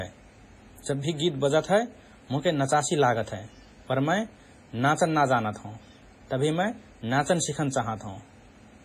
। जब भि गीत बजत हए मोके नचासि लागत हए पर मए नाचन ना जानत हओं । तभि मए नाचन सिखन चाहत हओं ।